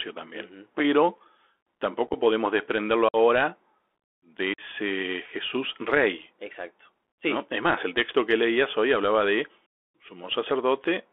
también, pero tampoco podemos desprenderlo ahora de ese Jesús rey. Exacto. Sí. Es más, el texto que leías hoy hablaba de sumo sacerdote